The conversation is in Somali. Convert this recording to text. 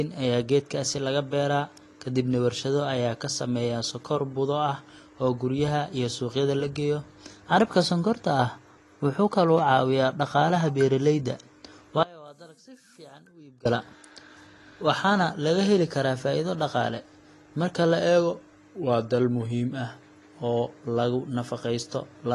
ayaa geedkaasi laga beeraa, kadibna warshado ayaa ka sameeya sonkor budo ah oo guryaha iyo suuqyada la geeyo. Canabka sonkorta ah wuxuu kaloo caawiyaa dhaqaalaha beeraleyda, waayo iib-gala, waxaana laga heli karaa faa’iido dhaqaale. Marka la eego, waa dal muhiim ah oo lagu nafaqeysto,